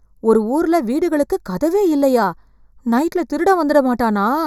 ஒரு ஊர்ல வீடுகளுக்கு கதவே இல்லையா, நைட்ல திருடன் வந்துட மாட்டானா?